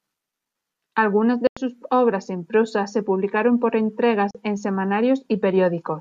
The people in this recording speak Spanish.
Algunas de sus obras en prosa se publicaron por entregas en semanarios y periódicos.